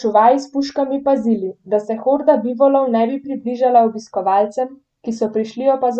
čuvaji s puškami pazili, da se horda bivolov ne bi približala obiskovalcem, ki so prišli